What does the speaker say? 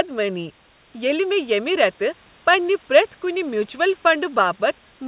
شادمٲنی ییٚلہ مےٚ ییٚمہ ریتہٕ پنٛنہ پرٛیتھ کنہ میوچول فنڈٕ باپت